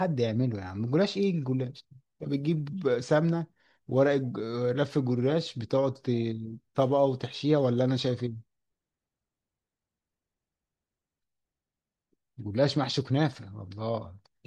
حد يعمله يا عم الجلاش ايه الجلاش انت بتجيب سمنه ورق الج- رف جلاش بتقعد ت- طبقه وتحشيها ولا انا شايف ايه جلاش محشي كنافه الله